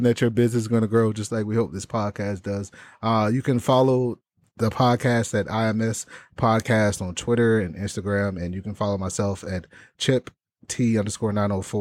that your business is going to grow just like we hope this podcast does. Uh, you can follow the podcast at IMS Podcast on Twitter and Instagram, and you can follow myself at Chip T underscore 904